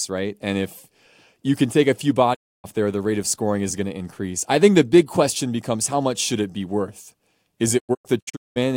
right? And if you can take a few bodies off there, the rate of scoring is going to increase. I think the big question becomes how much should it be worth? Is it worth a true win?